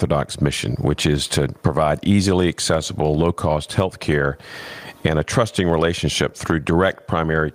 unorthodox mission, which is to provide easily accessible, low cost health care and a trusting relationship through direct primary